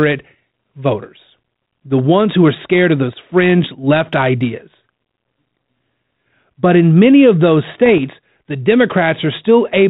voters, the ones who are scared of those fringe left ideas. But in many of those states, the Democrats are still able